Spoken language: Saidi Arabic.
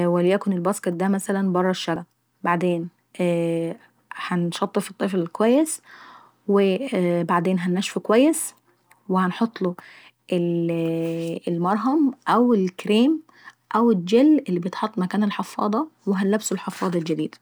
وليكن البسكت دا مثلا برة الشقة. وبعدين هنشطف الطفل دا اكويس، بعدبن هننشفه كويس وهنحطله المرهم او الكريم او الجل اللي هنحطه مكان الحفاضة الجديدة وبعدين هنلبسه الحفاضة.